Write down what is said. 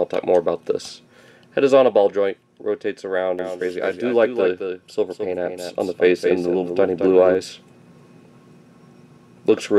I'll talk more about this. Head is on a ball joint, rotates around and crazy. I do like the silver paint apps on the face and the little tiny blue eyes. Looks really